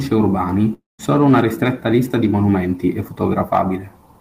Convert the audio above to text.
Urbani solo una ristretta lista di monumenti è fotografabile.